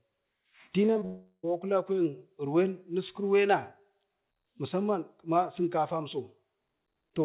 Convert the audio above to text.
niski irwenna musamma sinkafan toh